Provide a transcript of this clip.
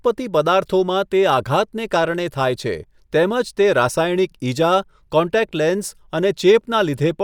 વનસ્પતિ પદાર્થોમાં તે આઘાતને કારણે થાય છે, તેમજ તે રાસાયણિક ઈજા, કોન્ટેક્ટ લેન્સ અને ચેપના લીધે